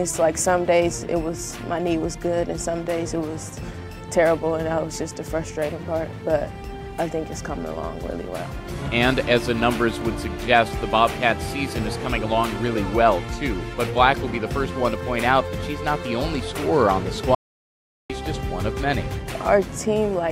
it's like some days it was my knee was good and some days it was terrible and that was just the frustrating part. But I think is coming along really well. And as the numbers would suggest, the Bobcat season is coming along really well, too. But Black will be the first one to point out that she's not the only scorer on the squad. She's just one of many. Our team like